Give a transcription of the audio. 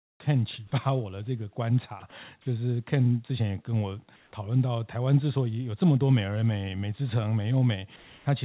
Ken 启发我的这个观察，就是 Ken 之前也跟我讨论到，台湾之所以有这么多美而美、美之城、美又美，它其